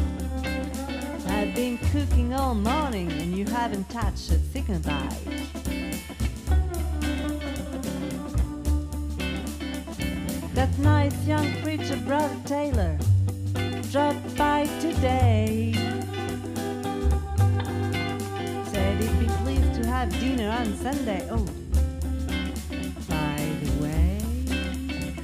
I've been cooking all morning and you haven't touched a single bite. That nice young preacher, Brother Taylor, dropped by today. have dinner on Sunday. Oh, by the way,